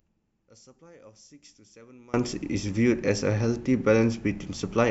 A supply of six to Seven months is viewed as A healthy balance between supply